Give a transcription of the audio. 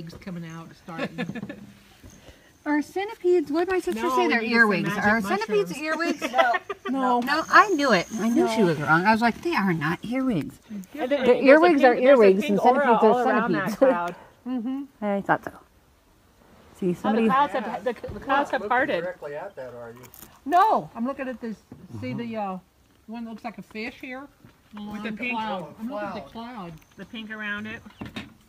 legs coming out starting. Are centipedes, what did my sister no, say? They're earwigs. Are centipedes earwigs? no. no. No, I knew it. I knew no. she was wrong. I was like, they are not earwigs. The earwigs are earwigs and centipedes are centipedes. mm -hmm. I thought so. See, somebody. Oh, the clouds, have, the, the clouds have parted. Directly at that, are you? No, I'm looking at this. See the uh, one that looks like a fish here? With the pink cloud. I'm looking at the cloud. The pink around it.